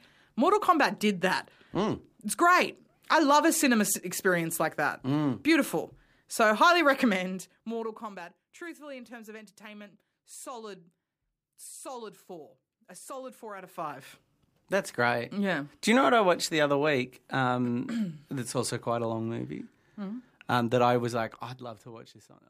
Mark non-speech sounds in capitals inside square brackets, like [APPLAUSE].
Mortal Kombat did that. Hmm. It's great. I love a cinema experience like that. Hmm. Beautiful. So, highly recommend Mortal Kombat. Truthfully, in terms of entertainment, solid, solid four. A solid four out of five. That's great. Yeah. Do you know what I watched the other week? Um, [CLEARS THROAT] that's also quite a long movie. Mm-hmm. Um, that I was like, I'd love to watch this on,